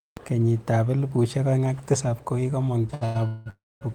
kenyitab elbushek aeng ak tisap kogimong chabuk